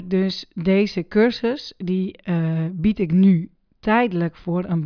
ik dus deze cursus, die eh, bied ik nu tijdelijk voor een